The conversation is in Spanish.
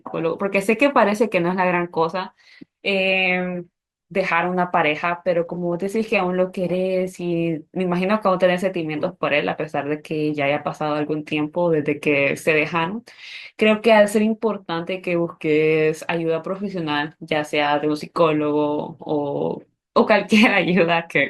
psicólogo? Porque sé que parece que no es la gran cosa. em, dejar a una pareja, pero como vos decís que aún lo querés y me imagino que aún tenés sentimientos por él, a pesar de que ya haya pasado algún tiempo desde que se dejaron, creo que ha de ser importante que busques ayuda profesional, ya sea de un psicólogo o, o cualquier ayuda que,